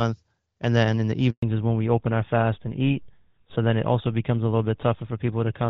month, and then in the evenings is when we open our fast and eat. So then it also becomes a little bit tougher for people to come